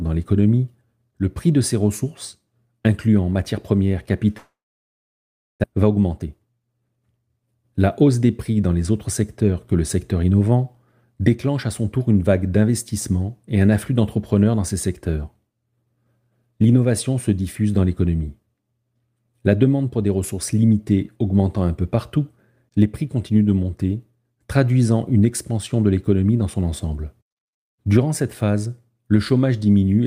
dans l'économie, le prix de ces ressources, incluant matières premières, capital va augmenter la hausse des prix dans les autres secteurs que le secteur innovant déclenche à son tour une vague d'investissements et un afflux d'entrepreneurs dans ces secteurs. L'innovation se diffuse dans l'économie. La demande pour des ressources limitées augmentant un peu partout, les prix continuent de monter, traduisant une expansion de l'économie dans son ensemble. Durant cette phase, le chômage diminue